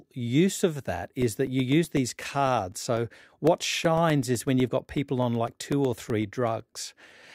use of that is that you use these cards. So, what shines is when you've got people on like two or three drugs.